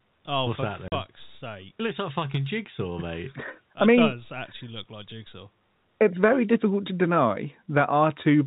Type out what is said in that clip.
Oh, What's for that, fuck's then? sake! It looks like fucking jigsaw, mate. I mean, it does actually look like jigsaw. It's very difficult to deny that our two